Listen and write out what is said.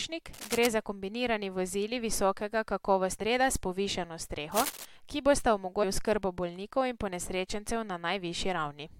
gre za kombinirani vozili visokega kakovostnega razreda s povišano streho, ki bosta omogočali oskrbo bolnikov in ponesrečencev na najvišji ravni.